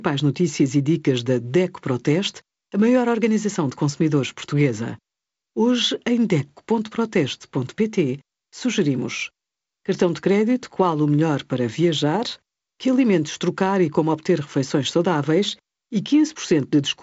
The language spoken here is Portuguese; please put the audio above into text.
notícias e dicas da DECO Proteste, a maior organização de consumidores portuguesa. Hoje, em DECO.proteste.pt, sugerimos cartão de crédito, qual o melhor para viajar, que alimentos trocar e como obter refeições saudáveis, e 15% de